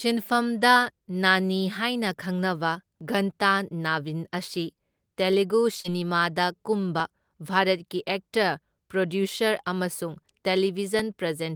ꯁꯤꯟꯐꯝꯗ ꯅꯥꯅꯤ ꯍꯥꯢꯅ ꯈꯪꯅꯕ ꯘꯟꯇ ꯅꯕꯤꯟ ꯑꯁꯤ ꯇꯦꯂꯨꯒꯨ ꯁꯤꯅꯦꯃꯥꯗ ꯀꯨꯝꯕ ꯚꯥꯔꯠꯀꯤ ꯑꯦꯛꯇꯔ, ꯄ꯭ꯔꯣꯗ꯭ꯌꯨꯁꯔ ꯑꯃꯁꯨꯡ ꯇꯦꯂꯤꯚꯤꯖꯟ ꯄ꯭ꯔꯖꯦꯟꯇꯔ